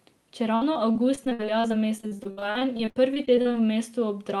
Čeravno avgust ne velja za mesec dogajanj, je prvi teden v mestu ob